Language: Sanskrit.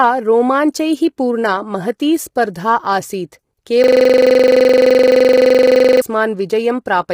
रोमाञ्चैः पूर्णा महती स्पर्धा आसीत्, केवलम् अस्मान् विजयं प्रापयत्।